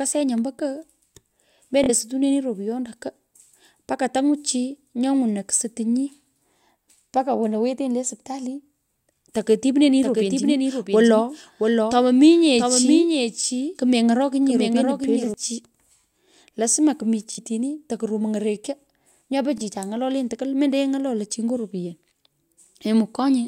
kusenyi ombo koo. mendo sutononenyi ropyondo koo. mpaka takungwin chi nyo ngwnoi mbaka wono wetenyile siptai teketipneninyi ropyenichi. Ato mominye chi. kumeny’okonyi nye bila chi lasma kumi chi oyini. takurumu ny’orekyo nyopo chichai ny’ololenyi turwol mendo ye ny’ololoi chi nyo ropyen memokenye